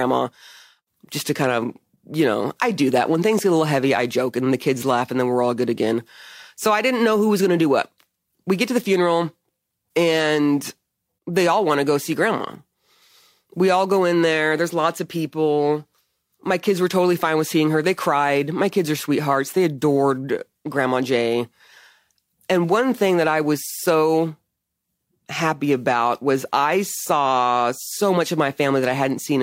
grandma just to kind of, you know, I do that. When things get a little heavy, I joke and the kids laugh and then we're all good again. So I didn't know who was going to do what. We get to the funeral and they all want to go see grandma. We all go in there, there's lots of people. My kids were totally fine with seeing her. They cried. My kids are sweethearts. They adored Grandma Jay. And one thing that I was so happy about was I saw so much of my family that I hadn't seen